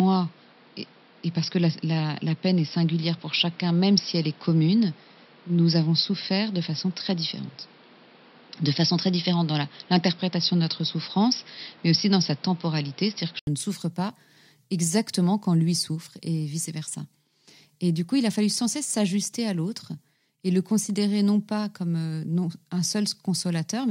moi, et, parce que la, peine est singulière pour chacun, même si elle est commune, nous avons souffert de façon très différente. De façon très différente dans l'interprétation de notre souffrance, mais aussi dans sa temporalité, c'est-à-dire que je ne souffre pas exactement quand lui souffre et vice-versa. Et du coup, il a fallu sans cesse s'ajuster à l'autre et le considérer non pas comme euh, un seul consolateur,